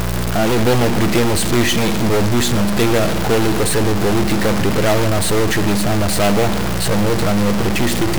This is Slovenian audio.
Ali bomo pri tem uspešni, bo odvisno od tega, koliko se bo politika pripravljena soočiti sama s sabo, se notranje prečistiti